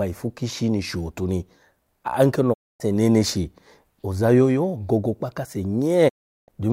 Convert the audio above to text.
ifu kishi ni sho otu ni a-nkino neneshi oza yoya ho gogo kpa akase nyee domin